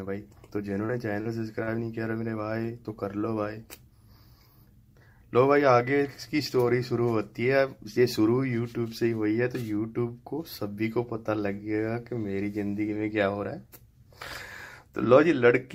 भाई तो जिन्होंने चैनल सब्सक्राइब नहीं किया मेरे भाई तो कर लो भाई लो भाई आगे इसकी स्टोरी शुरू होती है ये शुरू यूट्यूब से ही हुई है तो यूट्यूब को सभी को पता लगेगा कि मेरी ज़िंदगी में क्या हो रहा है तो लो जी लड़की